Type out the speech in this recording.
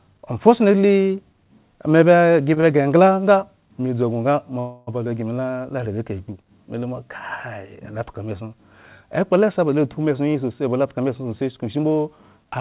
unfortunatly me ba. egi ba. ghre engla nga, me dzu egŋo ngo mo ba hu ygi me. La arabeka akpu, me lu ma kai a lo tkame eson ekpla la sa ba lo tpu me eson. ayi. sose, otka me eson sose chukushimbo